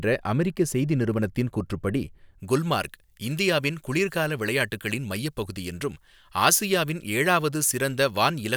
என்றஅமெரிக்க செய்தி நிறுவனத்தின் கூற்றுப்படி குல்மார்க் இந்தியாவின் குளிர்கால விளையாட்டுகளின் மையப்பகுதி என்றும் ஆசியாவின் ஏழாவது சிறந்த வான்